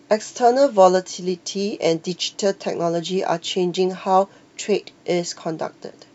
external volatility and digital technology are changing how trade is conducted